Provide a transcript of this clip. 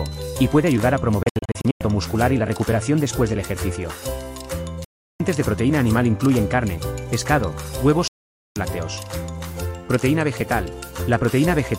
y puede ayudar a promover el crecimiento muscular y la recuperación después del ejercicio. fuentes de proteína animal incluyen carne, pescado, huevos lácteos. Proteína vegetal. La proteína vegetal